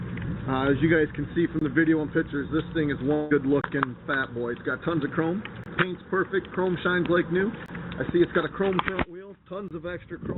Uh, as you guys can see from the video and pictures, this thing is one good looking fat boy. It's got tons of chrome, paint's perfect, chrome shines like new. I see it's got a chrome front wheel, tons of extra chrome